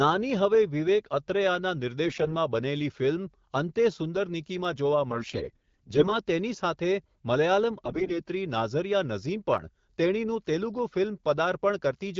નાની હવે વિવેક અત્રેયાના નિર્દેશનમાં બનેલી ફિલ્મ 'અન્તે સુંદરનિકી' માં જોવા મળશે, જેમાં તેની સાથે મલયાલમ અભિનેત્રી નાઝરિયા નઝીમ પણ તેણીનું તેલુગુ ફિલ્મ પદાર્પણ કરતી